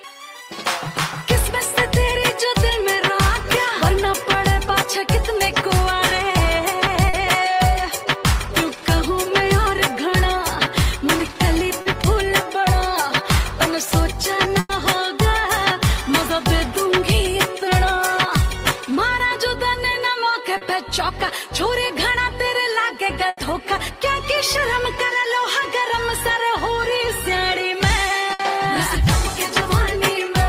तू किस्मत से तेरी जो दिल में रहा क्या वरना पड़े पाछे कितने चौका छोरे घना तेरे लागेगा धोखा क्या की शर्म कर लोहा गरम सर हो